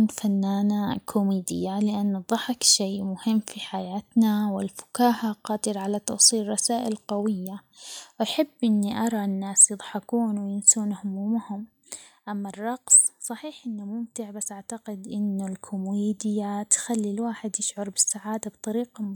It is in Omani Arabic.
فنانة كوميدية؛ لأن الضحك شيء مهم في حياتنا ،والفكاهة قادرة على توصيل رسائل قوية ،أحب إني أرى الناس يضحكون ،وينسون همومهم، أما الرقص صحيح إنه ممتع ،بس أعتقد أنه الكوميديا بتخلى الواحد يشعر بالسعادة بطريقة